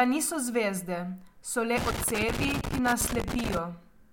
niso zvezde, so le odsevi, ki nas slepijo.